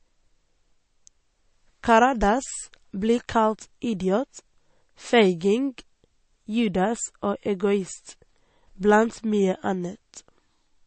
Karadas blir kalt idiot, feiging, judas og egoist - blant mye annet.